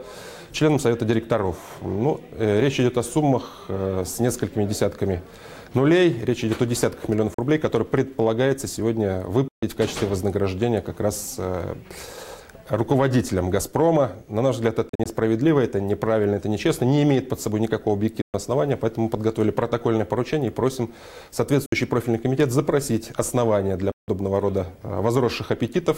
членам Совета директоров. Ну, э, речь идет о суммах э, с несколькими десятками нулей. Речь идет о десятках миллионов рублей, которые предполагается сегодня выплатить в качестве вознаграждения как раз руководителем «Газпрома». На наш взгляд, это несправедливо, это неправильно, это нечестно, не имеет под собой никакого объективного основания, поэтому мы подготовили протокольное поручение и просим соответствующий профильный комитет запросить основания для подобного рода э, возросших аппетитов